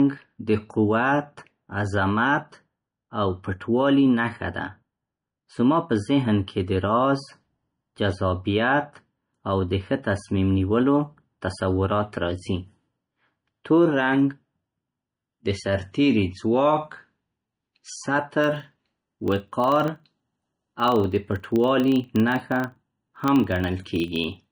د قوت، عظمت او پټوالي نښه ده. زما په ذهن کې د راز، جذابیت او د ښه تصمیم نيولو تصورات راځي. تور رنګ د سرتیري ځواک، ستر، وقار او د پټوالي نښه هم ګڼل کېږي.